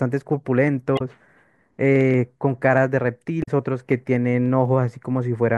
bastantes corpulentos. eh, con caras de reptiles, otros que tienen ojos así como si fueran